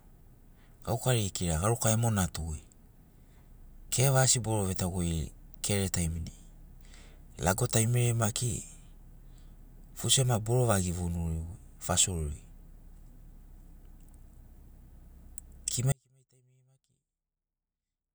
gauka geri kira garuka emonato be keva asi boro vetau kere taiminai lago taimiriai maki fuse ma boro vagi vonurigoi fasorori kimai